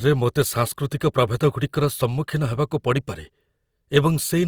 ମୋତେ ସାଂସ୍କୃତିକ ପ୍ରଭେଦଗୁଡ଼ିକର ସମ୍ମୁଖୀନ ହେବାକୁ ପଡ଼ିପାରେ ଏବଂ ସେ